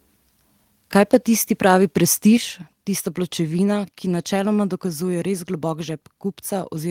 Kaj pa tisti pravi prestiž, tista pločevina, ki načeloma dokazuje res globok žep kupca